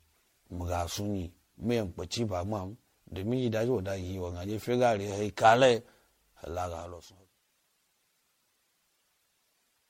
mi gasnu nyi, miye mi pkechi e bbagbma m. domi yida zhi wo da gi mi wo gnaɗye nɗye efe ga ri he kalayi, he laga hele snu he le snu he tnutnu. Kuma ɓeɓe nɗye he ga snu nyi,